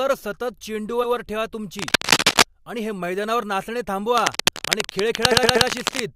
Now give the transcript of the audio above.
सतत चेंडूवर ठेवा तुमची! आणि हे मैदानावर नाचणे थांबवा आणि खेळ खेळा शिस्तीत.